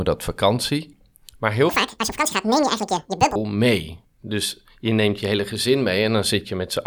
dat vakantie. Maar heel vaak, als je op vakantie gaat, neem je eigenlijk je, je bubbel mee. Dus je neemt je hele gezin mee en dan zit je met z'n